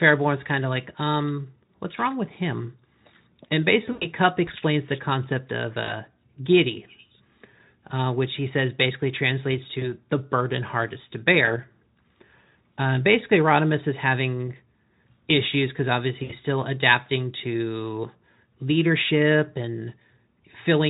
Fairborn's kind of like, um, what's wrong with him? And basically, Kup explains the concept of uh, giddy, uh, which he says basically translates to the burden hardest to bear. Uh, basically, Rodimus is having issues because obviously he's still adapting to leadership and filling